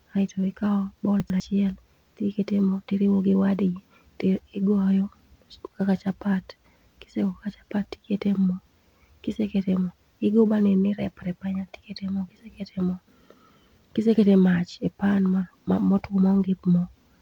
aeto ikawo roll achiel tiketo e mo tiriwo gi wadgi, tigoyo kaka chapat, kisegoyo kaka chapat, tiketo mo. Kiseketo mo, igo banen ni reprep ahinya tikete mo. Kiseketo mach e pan motuwo maonge pi,